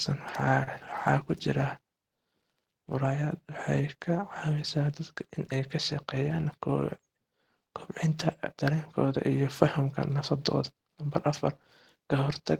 waxa ku jira muraayadda waxay ka caawisaa dadka inay ka shaqeeyaan kobcinta dareenadooda iyo fahamka nafsadooda. Ka hortagga